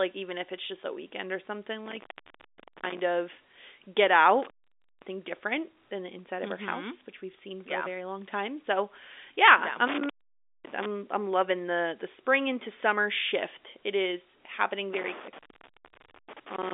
like even if it's just a weekend or something of get out something different than the inside of mm-hmm. house, which we've seen for yeah. a very long time. So, yeah, I'm I'm loving the the spring into summer shift. It is happening